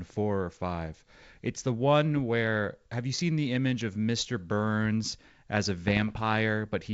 four or five. It's the one where have you seen the image of Mr. Burns as a vampire, but